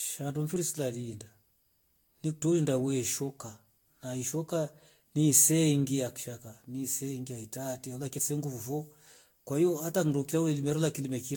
Shandu mfiri si laliinda ni too weenda ishakaa ni sengi ya kishakaa ni sengi hatai atii wala kisongoo kwaiyo hata ndo kitaa weilima